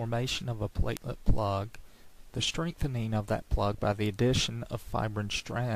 formation of a platelet plug, the strengthening of that plug by the addition of fibrin strands,